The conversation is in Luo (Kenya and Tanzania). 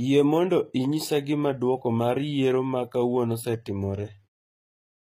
Yie mondo inyisa gima duoko mar yiero ma kawuono osetimore